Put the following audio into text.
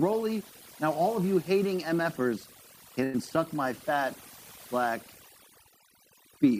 Rolly. Now all of you hating MFers can suck my fat black beep.